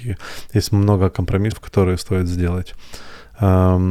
есть много компромиссов, которые стоит сделать. Эм,